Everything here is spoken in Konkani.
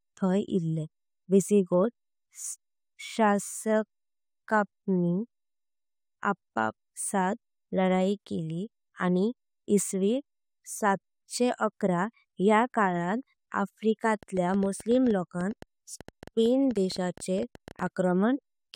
थाय झाले विसिगॉथ्स। शासनपण्नी आपापसात लढाई केली। आणि इसवी सातशे एघाराच्या काळां अफ्रिका तल्या। मुस्लिम लोकांनी स्पेन देशाचेर आक्रमण